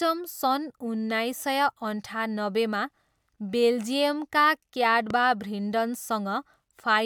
सन् उन्नाइस सय अन्ठानब्बेमा बेल्जियमका क्याटबाभ्रिन्डनसँग